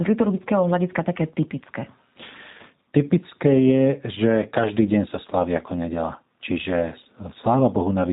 z liturgického hľadiska také typické? Typické je, že každý deň sa slávi ako nedela. Čiže sláva Bohu na